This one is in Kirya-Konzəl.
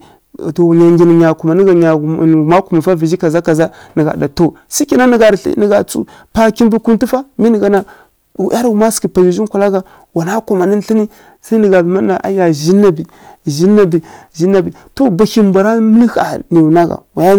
wa nya nggyi nǝ nya kumanǝ gha nǝ ghuma kuma fa vǝzhi kaza kaza to pa kimbǝ kuntǝ fa mi nǝ gha na wa ˈyarǝghum pazhai zhi nkwala gha wana kumanǝ thlǝnǝ gwi nǝ gha zǝma ɗana zhi na ɓǝ zhi na ɓǝ zhi na ɓǝ to mbahyi mbwara mǝlǝ ƙha nǝya nwa gha waya